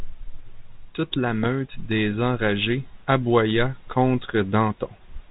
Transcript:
Toute la meute des enragés aboya contre Danton.